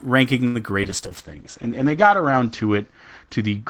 ranking the greatest of things. And, and they got around to it to the